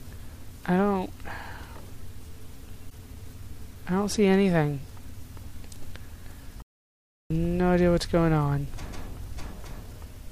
I don't... I don't see anything. no idea what's going on.